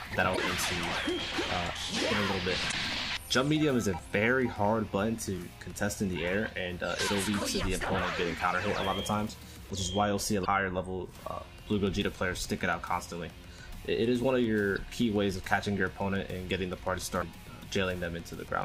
that I'll into uh, in a little bit. Jump medium is a very hard button to contest in the air and uh, it'll lead to the opponent getting counter hit a lot of times, which is why you'll see a higher level uh, Blue Gogeta players stick it out constantly. It is one of your key ways of catching your opponent and getting the party started, uh, jailing them into the ground.